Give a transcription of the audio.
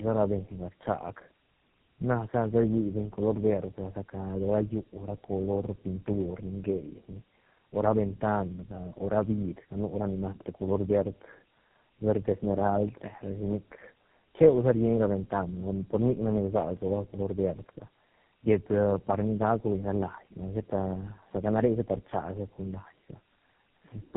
sa ra beiñga rchac na sal sa ruibeñ color verdga sa ca lo ra llú ra color pintur ni rgeine o ra ventanga o ra bidriga nu ra ne nac de color verd verd esmeralt re rashi nic cheu sa rllen ra ventanga por nic nac ni rsag lsoa color verdga llet par ni gauc beñ ra laítga sheta sa ca ra re sheta rchaga con laítga